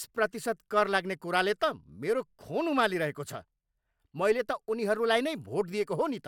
प्रतिशत कर लाग्ने कुराले त मेरो खुन उमालिरहेको छ। मैले त उनीहरूलाई नै भोट दिएको हो नि त।